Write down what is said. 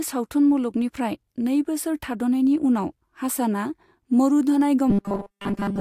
सावथुन मुलुगनिफ्राय नै बोसोर थाद'नायनि उनाव हासानआ मरुधनायगमखौ